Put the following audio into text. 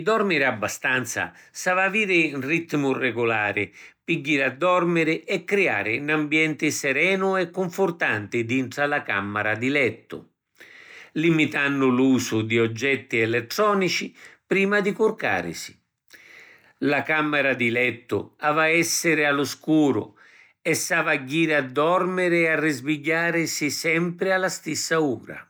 dormiri abbastanza s’avi a aviri ‘n rittimu rigulari pi jiri a dormiri e criari n’ambienti serenu e cunfurtanti dintra la cammara di lettu, limitannu l’usu di oggetti elettronici prima di curcarisi. La cammara di lettu avi a essiri a lu scuru e s’avi a jiri a dormiri e arrisbigghiarisi sempri a la stissa ura.